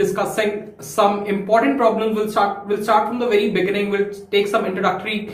discussing some important problems. We'll start we'll start from the very beginning. We'll take some introductory